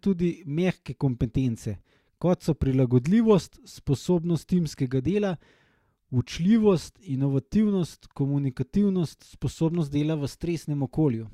tudi mehke kompetence, kot so prilagodljivost, sposobnost timskega dela, učljivost, inovativnost, komunikativnost, sposobnost dela v stresnem okolju